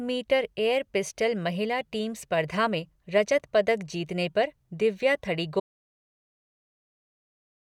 metre air pistol महिला team स्पर्धा में रजत पदक जीतने पर दिव्या थडिगोल,